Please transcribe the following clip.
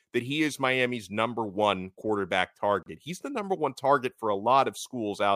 that he is Miami's number one quarterback target. He's the number one target for a lot of schools out